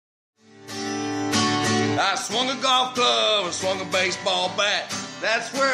I swung a golf club, I swung a baseball bat. That's where I